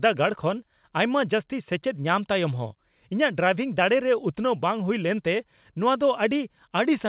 ᱵᱤᱨᱫᱟᱹᱜᱟᱲ ᱠᱷᱚᱱ ᱟᱭᱢᱟ ᱡᱟᱹᱥᱛᱤ ᱥᱮᱪᱮᱫ ᱧᱟᱢ ᱛᱟᱭᱚᱢ ᱦᱚᱸ ᱤᱧᱟᱹᱜ ᱰᱨᱟᱭᱵᱷᱤᱝ ᱫᱟᱲᱮ ᱨᱮ ᱩᱛᱱᱟᱹᱣ ᱵᱟᱝ ᱦᱩᱭ ᱞᱮᱱᱛᱮ ᱱᱚᱣᱟ ᱫᱚ ᱟᱹᱰᱤ ᱟᱹᱲᱤᱥ